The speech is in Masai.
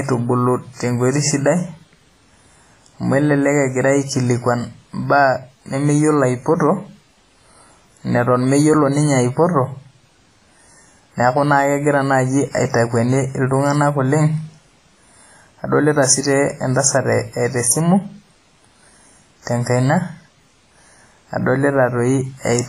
itubulu tenkoitoi sidai amu eleleng agirai aikilikuan imbaa nemeyiolo apoto neton mayiolo ninye aipoto neeku kegira aitakueni iltung'anak oleng adolita sii entasat eeta simu tenkaina adolita toi eita